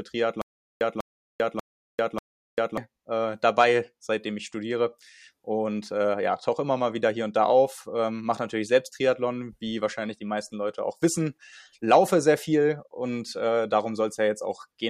Triathlon. äh, dabei, seitdem ich studiere. Und äh, ja, tauche immer mal wieder hier und da auf. Ähm, Mache natürlich selbst Triathlon, wie wahrscheinlich die meisten Leute auch wissen. Laufe sehr viel und äh, darum soll es ja jetzt auch gehen